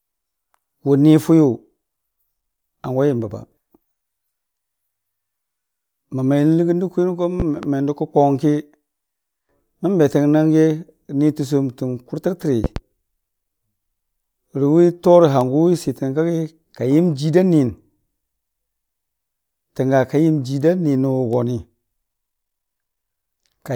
wʊ n'ni fʊwiyʊ n'hangʊ a yəmbe. Mən mai n'lɨgɨndə kwiyuwʊn kə n'dʊk kə kwaʊwʊnki mən be tənangi, ni tɨsotən kʊtərti wʊ torən hangʊ sitən kaggi ka yə jiirda niyən. Tənga kayəm jiirda ni nə wʊgoni, ka